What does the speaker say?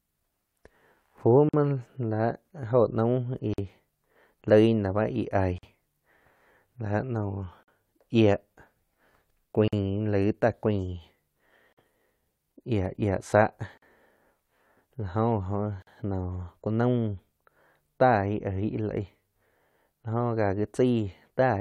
Fú muo láh jo naum íh loig na la bá íh aig la noum yiah cuain laig táh cuain yia-yia sáh la oh ji oh ku naum táh íh oig íh la aig láh jo ká ji tzeí táh